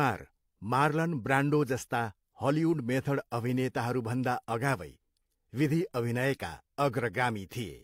Kumar Marlon Brando जस्ता Hollywood method अभिनेताहरूभन्दा अगावै विधि अभिनयको अग्रगामी थिए।